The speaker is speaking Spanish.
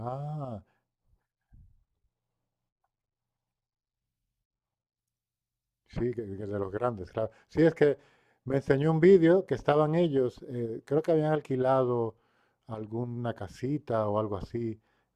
Ah, sí, que, que de los grandes, claro. Sí, es que me enseñó un vídeo que estaban ellos, eh, creo que habían alquilado alguna casita o algo así,